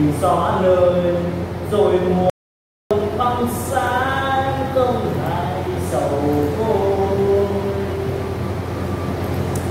gió lời rồi đông băng giá không ai sầu cô